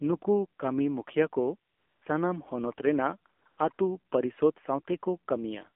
ᱱᱩᱠᱩ ᱠᱟᱹᱢᱤ ᱢᱩᱠᱷᱤᱭᱟᱹ ᱠᱚ ᱥᱟᱱᱟᱢ ᱦᱚᱱᱚᱛ ᱨᱮᱱᱟᱜ ᱟᱛᱩ ᱯᱚᱨᱤᱥᱚᱫᱽ ᱥᱟᱣᱛᱮ ᱠᱚ ᱠᱟᱹᱢᱤᱭᱟ ᱾